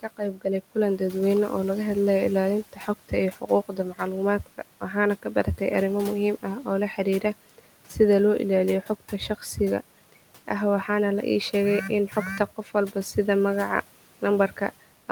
kagebgalay kulan dadweyne oo lagahadlaye ilalinta huquqda maclumadka, waxana kabarte ariimo muxiim ah oo laharira sidha loilaiyo ah waxana laishegay in hogta gofwalbo sida magaca numbarka